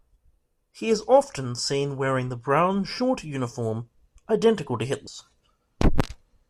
He is often seen wearing the brown short uniform identical to Hitler's.